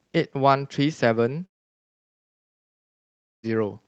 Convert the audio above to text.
eight one three seven zero